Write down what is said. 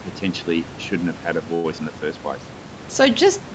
potentially shouldn't have had a voice in the first place. So, just